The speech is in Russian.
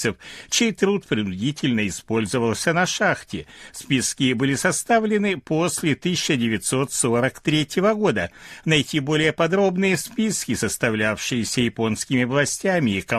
чей труд принудительно использовался на шахте. Списки были составлены после 1943 года. Найти более подробные списки, составлявшиеся японскими властями и